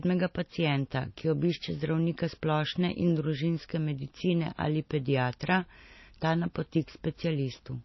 sedmega pacienta, ki obišče zdravnika splošne in družinske medicine ali pediatra, ta napoti k specialistu.